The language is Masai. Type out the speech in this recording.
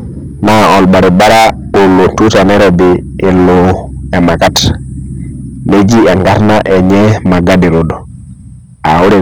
naa olbaribara olotu te Nairobi alo Emakat, neji enkarna enye Magadi Road. Ore